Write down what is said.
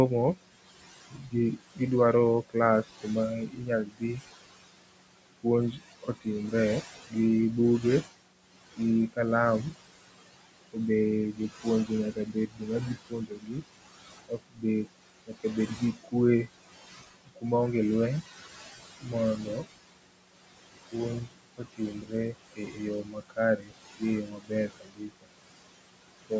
somo gidwaro klas kuma inyal dhi puonj otimre gi buge gi kalam, tobe jopuonj nyaka bed, joma dhi puonjogi. Alaf be nyaka bed gi kwe kuma onge lweny mondo puonj otimre e yoo makare gi eyoo maber kabisa. To